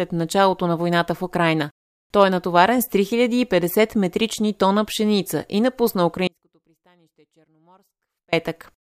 след началото на войната в Украина. Той е натоварен с 3050 метрични тона пшеница и напусна украинското петък.